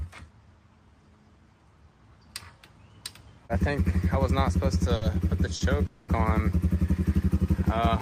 I think I was not supposed to put the choke on. Uh,